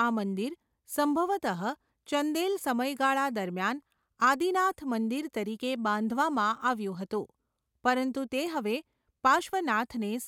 આ મંદિર સંભવતઃ ચંદેલ સમયગાળા દરમિયાન આદિનાથ મંદિર તરીકે બાંધવામાં આવ્યું હતું, પરંતુ તે હવે પાર્શ્વનાથને